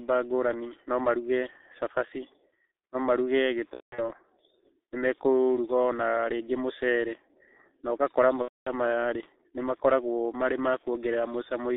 ngũrani. No maruge cabaci, no maruge gĩtoero, nĩ mekũruga ona rĩngĩ mucere. Na ũgakora maya rĩ, nĩ makoragwo marĩ ma kũongerera mucamo